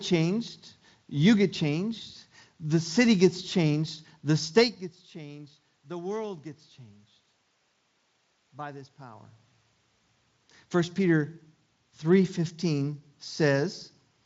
changed, you get changed, the city gets changed, the state gets changed, the world gets changed by this power. 1 Peter 3:15 says,